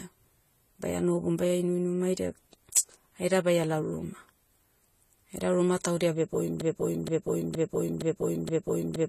Baia nohoboum baia inuinum haidia, aida baiala ruma. Haida ruma tudia beboim